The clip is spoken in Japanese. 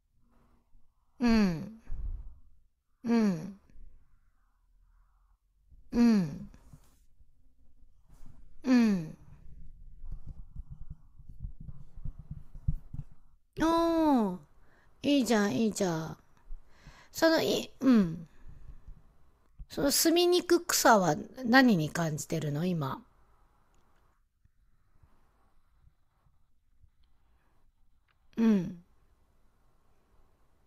うんうんうんうんおーいいじゃんいいじゃんそのいうんその住みにくくさは何に感じてるの今うん